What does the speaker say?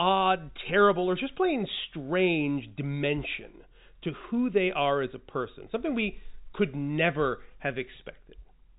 odd, terrible, or just plain strange dimension to who they are as a person, something we could never have expected.